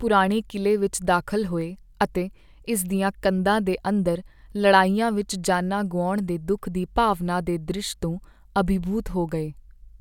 ਪੁਰਾਣੇ ਕਿਲ੍ਹੇ ਵਿੱਚ ਦਾਖ਼ਲ ਹੋਏ ਅਤੇ ਇਸ ਦੀਆਂ ਕੰਧਾਂ ਦੇ ਅੰਦਰ ਲੜਾਈਆਂ ਵਿੱਚ ਜਾਨਾਂ ਗੁਆਉਣ ਦੇ ਦੁੱਖ ਦੀ ਭਾਵਨਾ ਦੇ ਦ੍ਰਿਸ਼ ਤੋਂ ਅਭਿਭੂਤ ਹੋ ਗਏ।